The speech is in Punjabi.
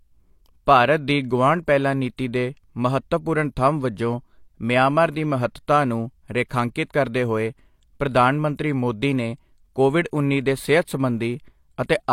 ਭਾਰਤ ਦੀ ਗੁਆਂਢ ਪਹਿਲਾਂ ਨੀਤੀ ਦੇ ਮਹੱਤਵਪੂਰਨ ਥੰਮ੍ਹ ਵਜੋਂ ਮਿਆਂਮਾਰ ਦੀ ਮਹੱਤਤਾ ਨੂੰ ਰੇਖਾਂਕਿਤ ਕਰਦੇ ਹੋਏ, ਪ੍ਰਧਾਨ ਮੰਤਰੀ ਮੋਦੀ ਨੇ ਕੋਵਿਡ ਉੱਨੀ ਦੇ ਸਿਹਤ ਸਬੰਧੀ ਅਤੇ